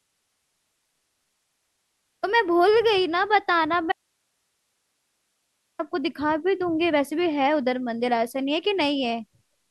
तो मैं भूल गई ना बताना मैं आपको दिखा भी दूंगी वैसे भी है उधर मंदिर ऐसा नहीं है कि नहीं है